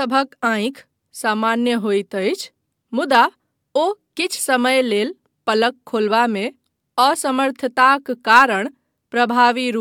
आँखि सामान्य होयत अछि, मुदा ओ किछु समय लेल पलक खोलबामे असमर्थताक कारण प्रभावी